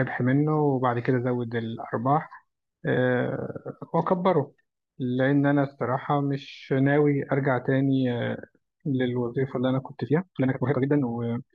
ربح منه وبعد كده أزود الأرباح آه، وأكبره لأن أنا الصراحة مش ناوي أرجع تاني آه، للوظيفة اللي أنا كنت فيها لأنها كانت مرهقة جدا